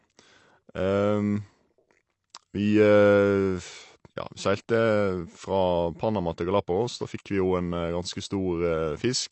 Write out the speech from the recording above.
Vi, ja, seilte fra Panama til Galapagos, da fikk vi jo en ganske stor fisk.